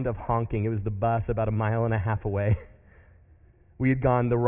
of honking. It was the bus about a mile and a half away. we had gone the